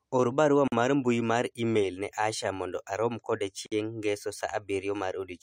or barua mar mbui mar email ne Asha mondo arom kode chieng' ngeso saa abiriro mar